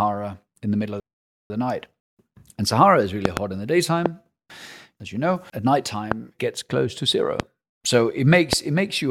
Sahara in the middle of the night and Sahara is really hot in the daytime, as you know. At nighttime, gets close to zero. So it makes it makes